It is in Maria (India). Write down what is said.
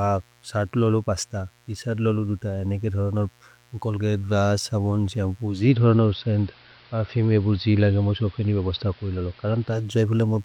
ब साथ् ललो पान्छ्त, सात्थ् ललो तु त, नेके धरनर्। छोल्गते, बस्, सबुन्, श्यम्पु, जीत् धरनर्, सैन्त्, फेमे, बुर्जि, लगम्, असो खेनि बबस्त कोइ ललो। करन् तत् जये फुले मोइ